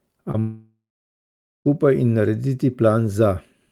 A skupaj in narediti plan za.